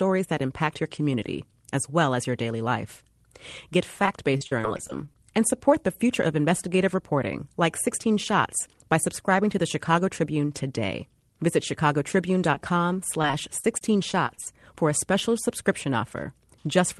stories that impact your community, as well as your daily life. Get fact based journalism and support the future of investigative reporting, like 16 Shots, by subscribing to the Chicago Tribune today. Visit chicagotribune.com slash 16 shots for a special subscription offer just for